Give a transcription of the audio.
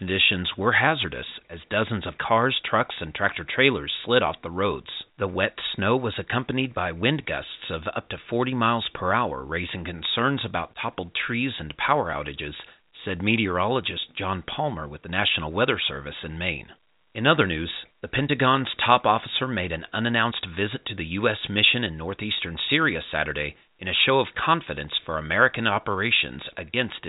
conditions were hazardous as dozens of cars, trucks, and tractor trailers slid off the roads. The wet snow was accompanied by wind gusts of up to 40 miles per hour, raising concerns about toppled trees and power outages, said meteorologist John Palmer with the National Weather Service in Maine. In other news, the Pentagon's top officer made an unannounced visit to the U.S. mission in northeastern Syria Saturday in a show of confidence for American operations against